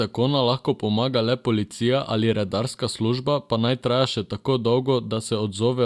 zakona lahko pomaga le policija ali redarska služba, pa naj traja še tako dolgo, da se odzovejo